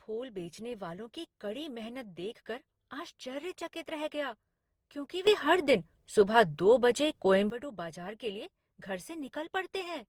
फूल बेचने वालों की कड़ी मेहनत देखकर आश्चर्य चकित रह गया क्योंकि वे हर दिन सुबह दो बजे कोयम्बेडु बाजार के लिए घर से निकल पड़ते हैं।